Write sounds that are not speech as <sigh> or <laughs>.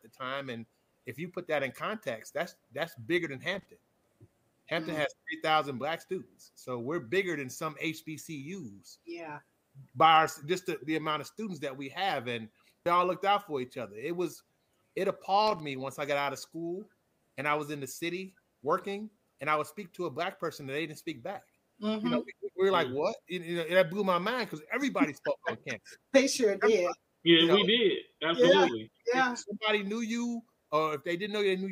the time. And if you put that in context, that's that's bigger than Hampton. Hampton mm. has 3,000 black students. So we're bigger than some HBCUs. Yeah. By our, just the, the amount of students that we have. And they all looked out for each other. It was, it appalled me once I got out of school and I was in the city working and I would speak to a black person and they didn't speak back. Mm -hmm. You know, mm-hmm we were like, what? You know, that blew my mind because everybody spoke on campus. <laughs> They sure did. Yeah, you know, we did. Absolutely. Yeah. yeah. somebody knew you, or if they didn't know you, they knew